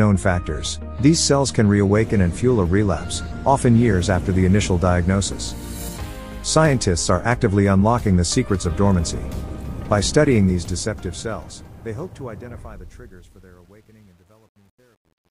factors, these cells can reawaken and fuel a relapse, often years after the initial diagnosis. Scientists are actively unlocking the secrets of dormancy. By studying these deceptive cells, they hope to identify the triggers for their awakening and develop new therapies to